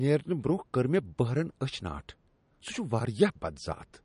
نیرنہٕ برۄنہہ کٔر بہرن مےٚ أچھ ناٹ۔ سہ چھ واریاہ بدذات۔